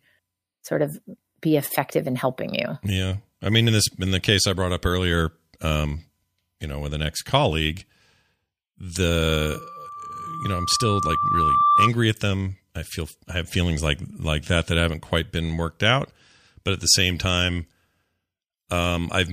sort of be effective in helping you. Yeah. I mean, in this, in the case I brought up earlier, um, you know, with an ex colleague, the, you know, I'm still like really angry at them I feel I have feelings like like that that haven't quite been worked out, but at the same time, um, I've